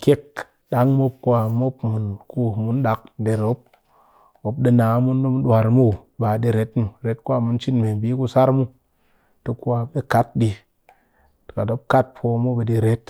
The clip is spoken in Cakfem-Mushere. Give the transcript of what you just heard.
kek dang mop kuwa mop mun ku mun dak nder mop di namun di mu dure muw ba di ret mu ret kwa mun cin mbi ku sar mu te kwa mop kat dɨ.